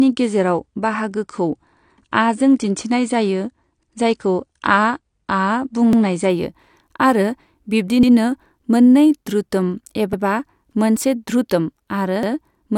गेजेराव बाहागोखौ आजों दिनथिनाय जायो जायखौ आ आ बुंनाय जायो, आरो बिबदिनो मोननै ध्रुतम एबा मोनसे ध्रुतम आरो